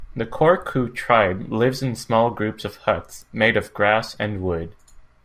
The Korku tribe lives in small groups of huts made of grass and wood.